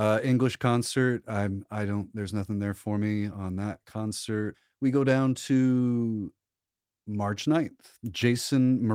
Uh, English concert. I'm. I don't. There's nothing there for me on that concert. We go down to March 9th, Jason